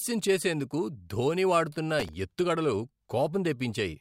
ఆలస్యం చేసేందుకు ధోనీ వాడుతున్న ఎత్తుగడలు కోపం తెప్పించాయి.